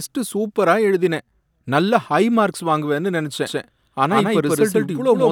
test சூப்பரா எழுதினேன், நல்ல ஹை மார்க்ஸ் வாங்குவேன்னு நினைச்சேன், ஆனா இப்ப ரிசல்ட் இவ்ளோ